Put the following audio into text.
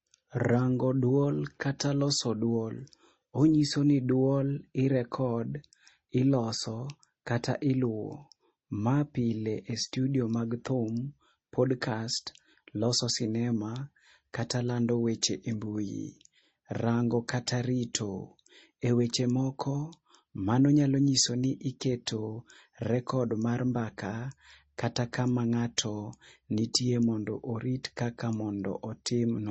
Rango duol kata loso duol, onyiso ni duol irekod, iloso kata iluwo. Ma pile e studio mag thum, podkast, loso sinema kata lando weche e mbui. Rango kata rito, e weche moko, mano nyiso ni iketo rekod mar mbaka kata kama ng'ato nitie mondo orit kaka mondo otim